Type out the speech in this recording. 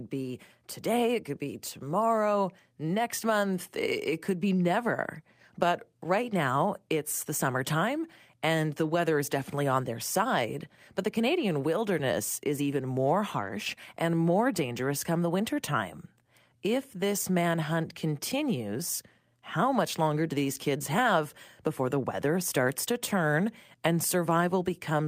be today, it could be tomorrow, next month, it could be never. But right now, it's the summertime and the weather is definitely on their side. But the Canadian wilderness is even more harsh and more dangerous come the wintertime. If this manhunt continues, how much longer do these kids have before the weather starts to turn and survival becomes